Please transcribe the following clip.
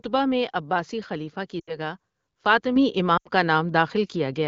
خطبہ میں عباسی خلیفہ کی جگہ فاطمی امام کا نام داخل کیا گیا